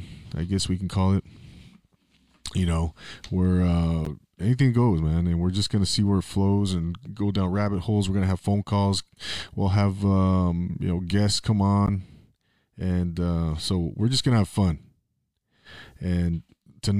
I guess we can call it. You know, where uh, anything goes, man. And we're just going to see where it flows and go down rabbit holes. We're going to have phone calls. We'll have, um, you know, guests come on. And uh, so we're just going to have fun. And